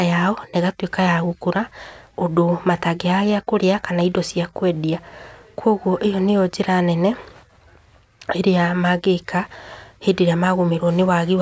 yao, na ĩgatuĩka ya gũkũra ũndũ matangĩaga gĩakũrĩa kana indo cia kwendia. Kwogwo ĩyo nĩyo njĩra nene ĩrĩa mangĩka hĩndĩ ĩrĩa magũmĩirwo nĩ wagi